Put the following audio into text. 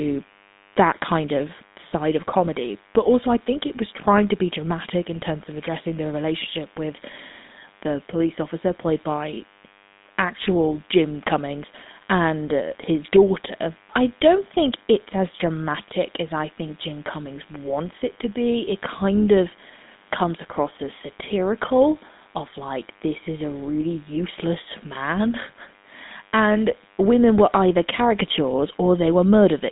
to that kind of side of comedy, but also I think it was trying to be dramatic in terms of addressing the relationship with the police officer played by actual Jim Cummings and uh, his daughter. I don't think it's as dramatic as I think Jim Cummings wants it to be. It kind of comes across as satirical, of like, this is a really useless man. and women were either caricatures or they were murder